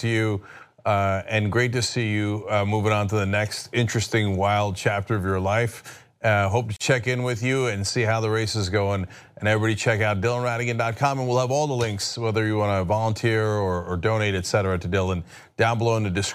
to you. Uh, and great to see you uh, moving on to the next interesting, wild chapter of your life. Uh, hope to check in with you and see how the race is going. And everybody check out dylanratigan.com and we'll have all the links, whether you want to volunteer or, or donate, etc., to Dylan down below in the